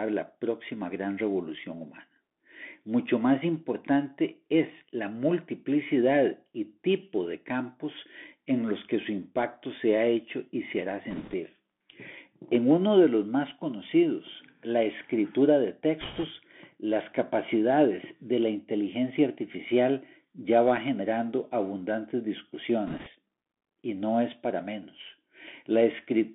la próxima gran revolución humana. Mucho más importante es la multiplicidad y tipo de campos en los que su impacto se ha hecho y se hará sentir. En uno de los más conocidos, la escritura de textos, las capacidades de la inteligencia artificial ya va generando abundantes discusiones. Y no es para menos. La escritura